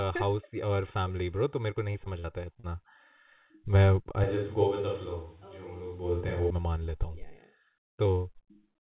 house और family bro तो मेरे को नहीं समझ आता है इतना मैं I just go with the flow जो लोग बोलते हैं वो मैं मान लेता हूँ तो